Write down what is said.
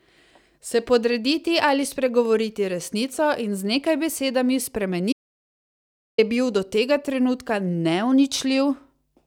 Se podrediti ali spregovoriti resnico in z nekaj besedami spremeniti je bil do tega trenutka neuničljiv?